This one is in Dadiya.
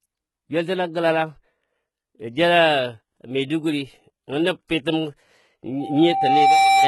joultən a gəlala ja jel a Maiduguri nəngə nəbfiitəm nyiyo təni baja nyai